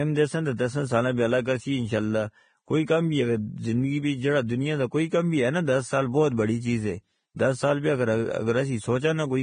دینے سے دسنا سارا بھی اللہ کرے انشاءاللہ۔ کوئی کام بھی زندگی بھی دنیا میں کوئی کام بھی ہے نا، دس سال بہت بڑی چیز ہے۔ دس سال بھی اگر ہم سوچیں، کوئی